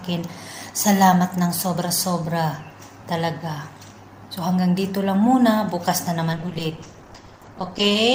akin. Salamat ng sobra-sobra talaga. So hanggang dito lang muna. Bukas na naman ulit. Okay?